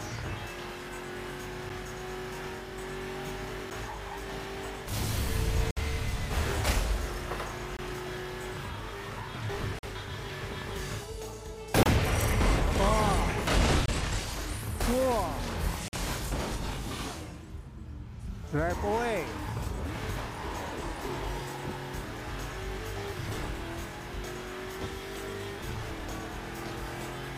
Right away.